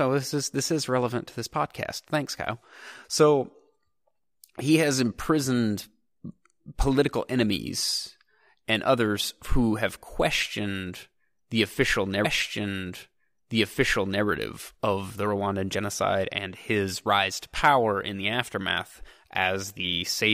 this is this is relevant to this podcast. Thanks, Kyle. So he has imprisoned political enemies and others who have questioned the official narrative of the Rwandan genocide and his rise to power in the aftermath as the